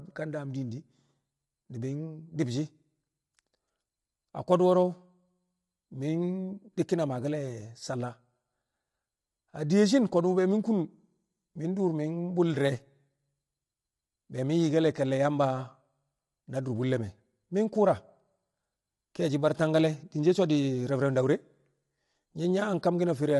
ka daam din di̱ ni̱bi̱ di̱b shi̱ a ko̱du̱ wo̱ro̱ mi̱ dikkin a maake̱l le̱ salla a diyeshin ko̱du̱ mi̱ kun mi̱ dur bul di̱re̱ be mi̱ yikkel ke̱lle̱ Yamba na dur bu̱lle̱ me̱ mi̱ ku̱u̱ra kẹe̱shi̱ bar Tangkale̱ din she̱ so̱ di̱ Rev Daure nyi̱ yang kamki̱n a